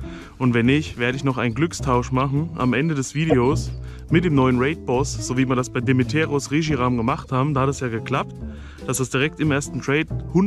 Und wenn nicht, werde ich noch einen Glückstausch machen am Ende des Videos mit dem neuen Raid-Boss, so wie wir das bei Demeteros Regiram gemacht haben. Da hat es ja geklappt, dass es direkt im ersten Trade